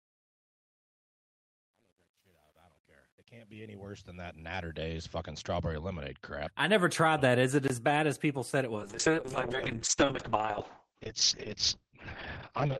Oh, I'm sure. I'm sure. I'm I'm gonna drink shit out of it. I don't care. It can't be any worse than that Naturdays fucking strawberry lemonade crap. I never tried that. Is it as bad as people said it was? They said it was you like drinking stomach bile. It's it's I'm a